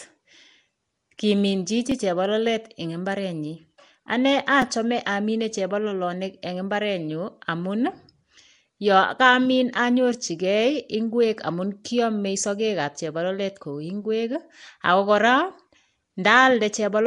Kimin chichi chebololdet eng imbarenyi. Ane achame amine chebololonik eng imbarenyu amun, yo kami anyorchigei ingwek amun kiamei sagek ab chebololdet koek ingwek. Ako kora ndaalde